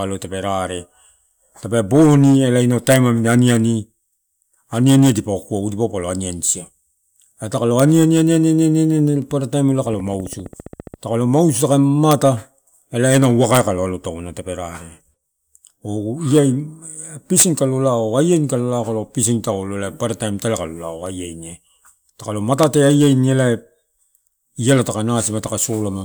tepe rare tepe boni elai inau taim namini aniani, aniani dipa okua dipaua palo aniani sia. Aree takaloo aniani- aniani- aniani-aniani-aniani elai parataim kalo, mausu, takalo masu taka mamata elai ena uaka ee kalo alo taona tepe rare. Oiyai pisin kalo lao oo aiaini kalo lao kalo pisin taolo elai parataim italai kalo lao aiainia. Takalo matate aiaini elae, iala taka nasii taka solama